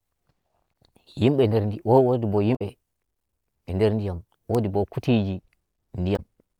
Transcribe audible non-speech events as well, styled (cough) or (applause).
(noise) yimbe nder ndi wo- wodi bo yimbe e nder ndiyam, wodi bo kutiji ndiyam,